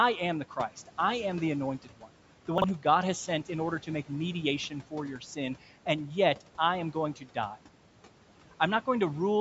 I am the Christ, I am the anointed one, the one who God has sent in order to make mediation for your sin, and yet I am going to die. I'm not going to rule